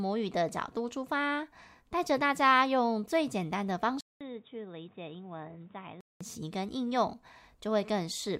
母语的角度出发，带着大家用最简单的方式去理解英文，在练习跟应用就会更事